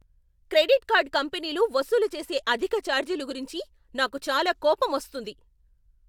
Credit card కంపెనీలు వసూలు చేసే అధిక ఛార్జీలు గురించి నాకు చాలా కోపమొస్తుంది.